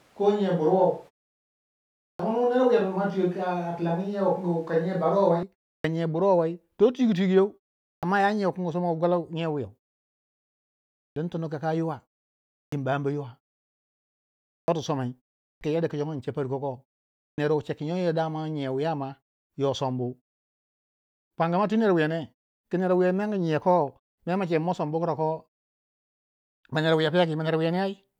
ko nyiya burwau ka manu ner wiya a twiyo ma a tilangu, ka nyiya baruwa wei ka nyiya buwa wei to twigu twigu yeu, amma ya nyiya wukun wu ba gwala nya wiyau, dun tono kaka yiwa yi mbama yiwa totu somai cika yadda kin ce parko ko ner wu cekin yo dama ner wiya ma yo sombu pwangu ma twi ner wiya ne ki ner wiya mere mer ma cekin masombu ko ma ner wiya nyeki?